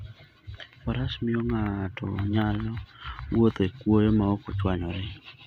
Faras miyo ng'ato nyalo wuotho e kwoyo maok ochwanyore.